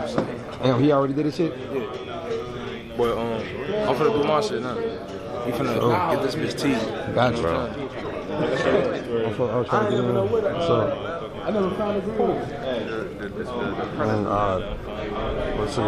Damn, he already did his shit? Yeah. Boy, um, I'm finna do my shit now. He finna oh. get this bitch tea. Got you. i I'm trying to get in. So, I never found a groove. And, uh, what's it,